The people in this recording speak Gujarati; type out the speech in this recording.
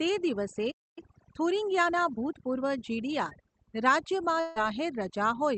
તે દિવસે થુરિંગિયાના ભૂતપૂર્વ જીડીઆર રાજ્યમાં જાહેર રજા હોય